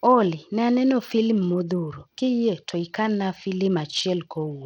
Olly, ne aneno filim modhuro, kiyie to ikan na filim achiel kowuok